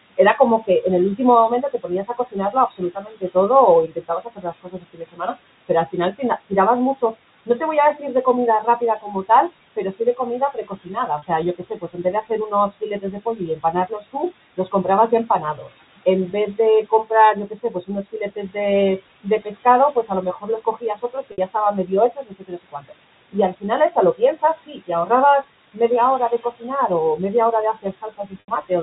Era como que en el último momento te ponías a cocinarlo absolutamente todo o intentabas hacer las cosas el fin de semana, pero al final tina- tirabas mucho no te voy a decir de comida rápida como tal, pero sí de comida precocinada. O sea, yo qué sé, pues en vez de hacer unos filetes de pollo y empanarlos tú, los comprabas ya empanados. En vez de comprar, yo qué sé, pues unos filetes de, de pescado, pues a lo mejor los cogías otros que ya estaban medio hechos, no sé qué, no sé cuánto. Y al final esa lo piensas, sí, te ahorrabas media hora de cocinar o media hora de hacer salsas de tomate o